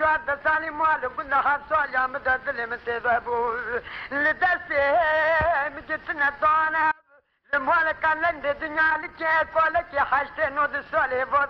چادر سنی معلوم نه هر سوالیام داد دلیم تدوی بوز لی نتانه لمولکان د دنیا لکه کوله کې حشته نو د سالې ورته